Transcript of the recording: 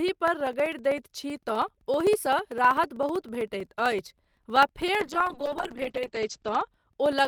ओहिपर रगड़ि दैत छी तँ ओहिसँ राहत बहुत भेटैत अछि, वा फेर जंँ गोबर भेटैत अछि तँ ओ लगाओल